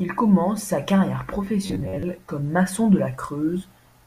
Il commence sa carrière professionnelle comme maçon de la Creuse,